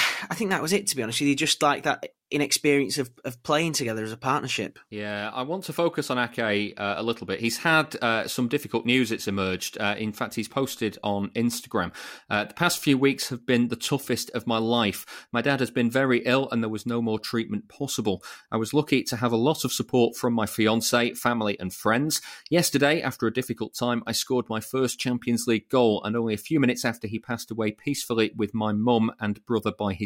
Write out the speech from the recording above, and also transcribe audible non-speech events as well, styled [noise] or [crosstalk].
[sighs] I think that was it. To be honest, he you just like that inexperience of, of playing together as a partnership. Yeah, I want to focus on Ake uh, a little bit. He's had uh, some difficult news It's emerged. Uh, in fact, he's posted on Instagram. Uh, the past few weeks have been the toughest of my life. My dad has been very ill and there was no more treatment possible. I was lucky to have a lot of support from my fiance, family, and friends. Yesterday, after a difficult time, I scored my first Champions League goal and only a few minutes after he passed away peacefully with my mum and brother by his